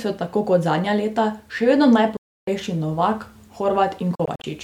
so tako kot zadnja leta še vedno najpogostejši Novak, Horvat in Kovačič.